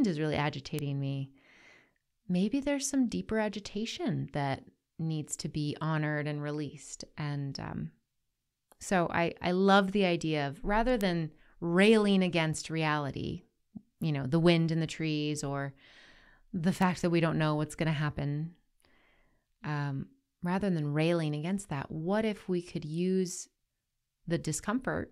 is really agitating me. Maybe there's some deeper agitation that needs to be honored and released. And um, so I, I love the idea of rather than railing against reality, you know, the wind in the trees or the fact that we don't know what's going to happen, um, rather than railing against that, what if we could use the discomfort